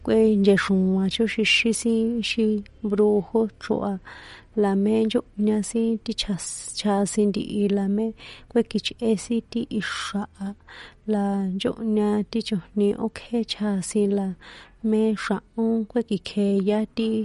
kꞌuénchexroa̱n chóxixín sin xí brujo chro a, la mé nchónhña sin ti chjasss, chjasin ntihi la mé kuékichꞌe sin ti ixra̱ a, la nchonhña ti chojniókjé chjasin la mé xra̱hó kuékikjeyá ti